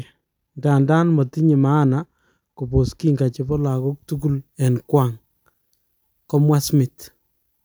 kamangieshe,"Ndadan matinye maana kopos kinga chepo lagok tugul en kwang."komwa Smith